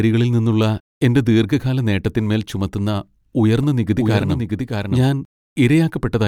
ഓഹരികളിൽ നിന്നുള്ള എന്റെ ദീർഘകാല നേട്ടത്തിന്മേൽ ചുമത്തുന്ന ഉയർന്ന നികുതി കാരണം ഞാൻ ഇരയാക്കപ്പെട്ടതായി